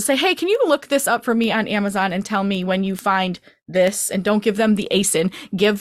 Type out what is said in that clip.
say hey can you look this up for me on amazon and tell me when you find this and don't give them the asin give